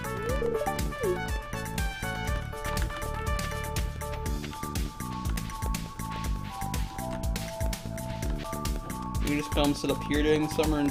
You just come sit up here during the summer